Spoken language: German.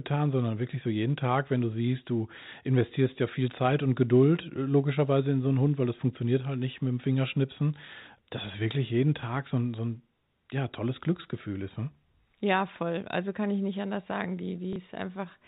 getan, sondern wirklich so jeden Tag, wenn du siehst, du investierst ja viel Zeit und Geduld äh, logischerweise in so einen Hund, weil das funktioniert halt nicht mit dem Fingerschnipsen. Dass es wirklich jeden Tag so ein, so ein ja, tolles Glücksgefühl ist. Ne? Ja, voll. Also kann ich nicht anders sagen. Die, die ist einfach